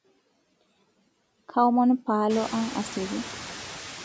kaomon paalo ang asioki